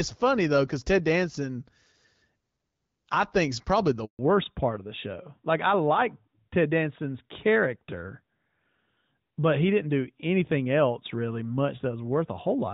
it's funny though because Ted Danson, I think, is probably the worst part of the show. Like, I like Ted Danson's character, but he didn't do anything else really much that was worth a whole lot,